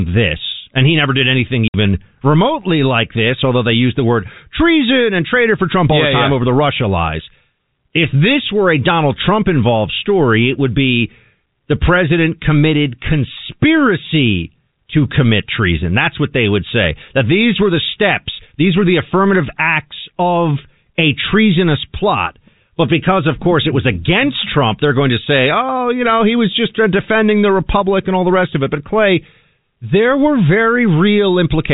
this and he never did anything even remotely like this, although they use the word treason and traitor for Trump all yeah, the time yeah. over the Russia lies. If this were a Donald Trump involved story, it would be the president committed conspiracy to commit treason. That's what they would say. That these were the steps. These were the affirmative acts of a treasonous plot. But because, of course, it was against Trump, they're going to say, oh, you know, he was just uh, defending the Republic and all the rest of it. But Clay, there were very real